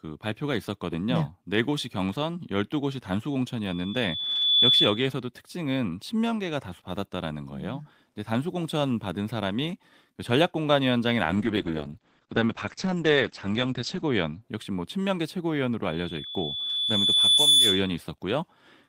그 발표가 있었거든요. 네. 네 곳이 경선, 열두 곳이 단수 공천이었는데 역시 여기에서도 특징은 친명계가 다수 받았다라는 거예요. 음. 이제 단수 공천 받은 사람이 그 전략공간위원장인 안규백 의원, 그다음에 박찬대 장경태 최고위원 역시 뭐 친명계 최고위원으로 알려져 있고 그다음에 또 박범계 의원이 있었고요.